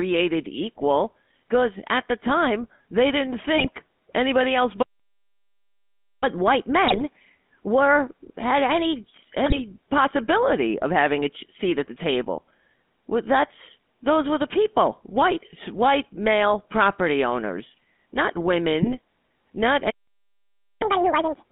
created equal, because at the time they didn't think anybody else but white men were had any any possibility of having a seat at the table. Well, that's those were the people white white male property owners not women not anybody who wasn't